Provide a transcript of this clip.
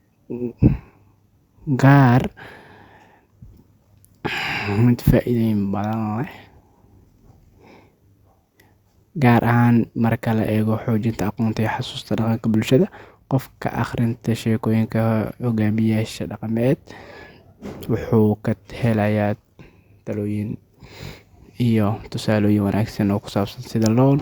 gaar ahaan marka la eego xoojinta aqoonta iyo xusuusta dhaqanka bulshada. Qofka akhriya sheekooyinka hogaamiyayaasha dhaqameed wuxuu ka helayaa talooyin iyo tusaalooyin wanaagsan oo ku saabsan sida loo